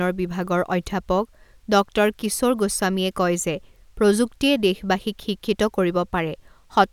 বিভাগৰ অধ্যাপক ডক্টৰ কিশোৰ গোস্বামীয়ে কয় যে প্ৰযুক্তিয়ে দেশবাসীক শিক্ষিত কৰিব পাৰে,